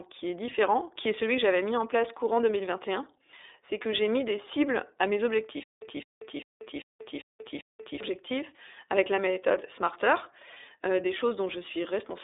qui est différent, qui est celui que j'avais mis en place courant 2021. C'est que j'ai mis des cibles à mes objectifs. objectifs avec la méthode Smarter, euh, des choses dont je suis responsable,